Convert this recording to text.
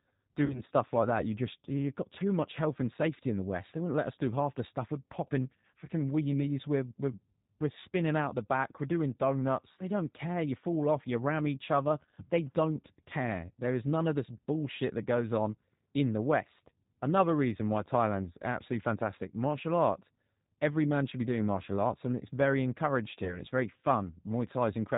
Doing stuff like that, you just, you've got too much health and safety in the West. They wouldn't let us do half the stuff. We're popping freaking wheelies, we're, we're, we're spinning out the back, we're doing donuts. They don't care. You fall off, you ram each other. They don't care. There is none of this bullshit that goes on in the West. Another reason why Thailand is absolutely fantastic martial arts. Every man should be doing martial arts, and it's very encouraged here, it's very fun. Muay Thai is